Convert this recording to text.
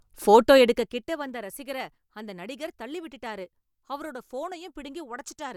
photo எடுக்க கிட்ட வந்த ரசிகர அந்த நடிகர் தள்ளி விட்டுட்டாரு, அவரோட ஃபோனையும் பிடுங்கி உடச்சுட்டாரு